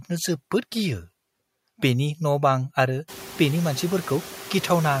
हाबनो जोबोद गियो। बेनि न-बां आरो बेनि मानसिफोरखौ गिथावना